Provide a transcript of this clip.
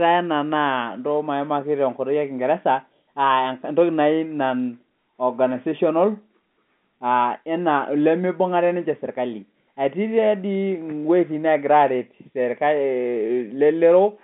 taa ena na nchoo maimaki tenkutuk ekingeresa aa organisational enaa enimibungare ninche serkali etii wuejitin nagira amir